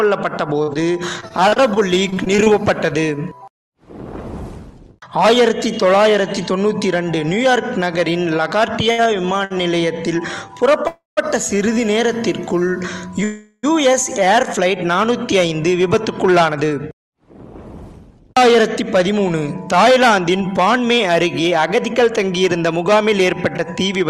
ஏற்றுக்கொள்ளப்பட்ட போது அரபு லீக் நிறுவப்பட்டது ஆயிரத்தி தொள்ளாயிரத்தி தொண்ணூற்றி ரெண்டு நியூயார்க் நகரின் லகார்டியா விமான நிலையத்தில் புறப்பட்ட சிறிது நேரத்திற்குள் யுஎஸ் ஏர் ஃப்ளைட் நானூற்றி ஐந்து விபத்துக்குள்ளானது தொள்ளாயிரத்தி பதிமூணு தாய்லாந்தின் பான்மே அருகே அகதிகள் தங்கியிருந்த முகாமில் ஏற்பட்ட தீ